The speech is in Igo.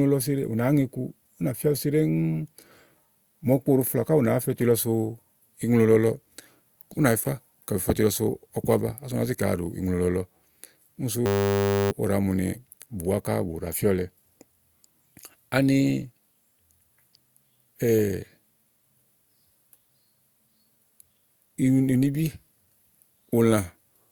lɔlɔ ù nàá ŋe iku ù nà Fí awu si màa okpo ɖóo Floà kàèe ù fe ɔtilɔ so iŋlu lɔlɔɔ̀ ù nà yifà fèfè ɔtilɔ so ɔku baba kàsa ù nà zizi wàa ɖù iŋlu lɔlɔ. òwo ɖàá mu ni bùwa kà bù ɖa fíɔlɛ. Ani ùnibíbí blɛ̀ɛ ùlã,